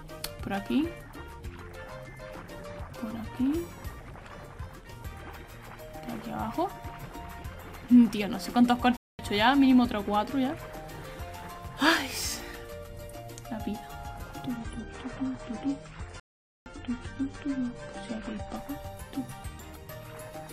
por aquí. Por aquí. Por aquí abajo. Mm, tío, no sé cuántos cortes hecho ya. Mínimo otro cuatro ya. Ay, la vida. Pues